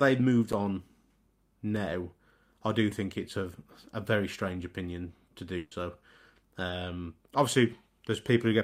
they've moved on now, I do think it's a, a very strange opinion to do so. Um, obviously, there's people who get